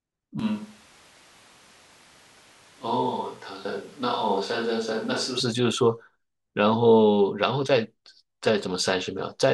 嗯，哦，唐山，那哦，三三三，那是不是就是说，然后然后再再怎么三十秒，再